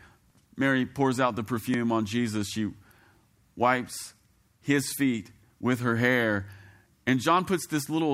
Mary pours out the perfume on Jesus. She wipes his feet with her hair. And John puts this little,